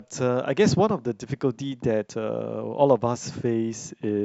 uh I guess one of the difficulty that uh all of us face is